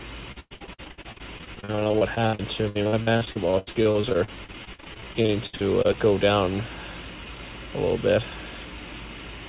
I don't know what happened to me. My basketball skills are getting to uh, go down a little bit.